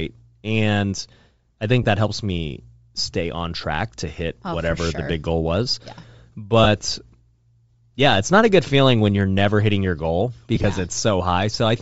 And, I think that helps me stay on track to hit oh, whatever sure. the big goal was. Yeah. But yeah, it's not a good feeling when you're never hitting your goal because yeah. it's so high. So I